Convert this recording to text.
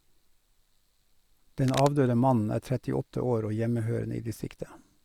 Den avdøde mannen er 38 år og hjemmehørende i distriktet.